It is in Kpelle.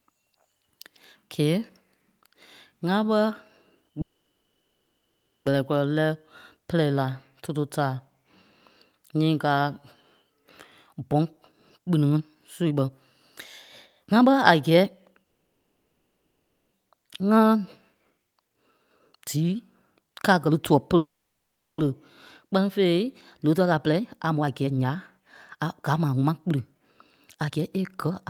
Gɛ́ɛ, ŋ́gaa ɓɛ́ Gbɛlɛɛ kɔlɔ lɛ́ pɛrɛi lá Totota, nyíi gáa Bong kpiniŋ ŋí su. ŋ́gaa ɓɛ́ a gɛ́ɛ ŋá díi káa gɛ́ lí tuɛ pere, kpɛ́ni fêi Lutɛ ɣâla pɛrɛi a mô a gɛ́ɛ Ǹyaa a- gáa ma a ŋuŋ ma kpiri, a gɛ́ɛ é gɛ́